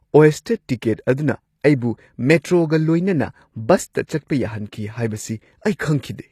ꯑꯣꯏꯁꯇꯔ ticket ꯑꯗꯨꯅ ꯑꯩꯕꯨ ꯃꯦꯇ꯭ꯔꯣꯒ ꯂꯣꯏꯅꯅ ꯕꯁꯇ ꯆꯠꯄ ꯌꯥꯍꯟꯈꯤ ꯍꯥꯏꯕꯁꯤ ꯑꯩ ꯈꯪꯈꯤꯗꯦ꯫